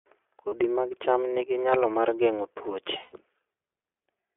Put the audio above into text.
Kodhi mag cham nigi nyalo mar geng'o tuoche